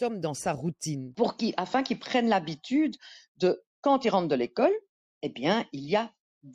somme, dans sa routine. Pour qui Afin qu'ils prennent l'habitude de quand ils rentrent de l'école, eh bien, il y a des